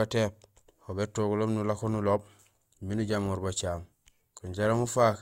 bugatéép, ho bétoguloom nulako nuloob miin ujamor bacaam kun jaraam ufaak,